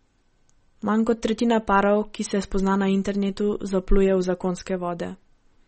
Manj kot tretjina parov, ki se spozna na internetu, zapluje v zakonske vode.